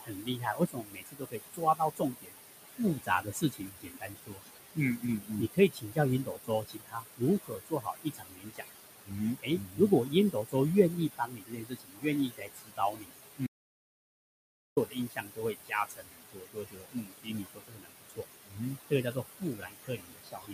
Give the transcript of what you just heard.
很厉害，为什么每次都可以抓到重点？复杂的事情简单说。嗯嗯嗯，你可以请教烟斗周，请他如何做好一场演讲。嗯，诶，如果烟斗周愿意帮你这件事情，愿意来指导你。嗯，我的印象就会加成很多，就会觉得，嗯，居米丘这个人不错，嗯，这个叫做富兰克林的效应，